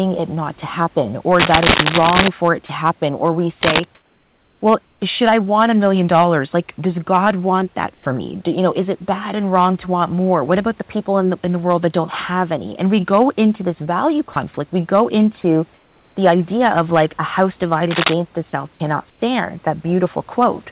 it not to happen or that it's wrong for it to happen. Or we say, well, should I want a million dollars? Like, does God want that for me? Do, you know, is it bad and wrong to want more? What about the people in the, in the world that don't have any? And we go into this value conflict. We go into the idea of like a house divided against itself cannot stand, that beautiful quote.